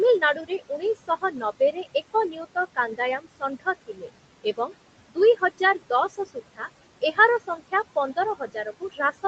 ତାମିଲନାଡ଼ୁରେ ଉଣେଇଶଶହ ନବେରେ ଏକ ନିୟୁତ କଙ୍ଗାୟାମ ଷଣ୍ଢ ଥିଲେ ଏବଂ ଦୁଇ ହଜାର ଦଶ ସୁଦ୍ଧା ଏହାର ସଂଖ୍ୟା ପନ୍ଦର ହଜାରକୁ ହ୍ରାସ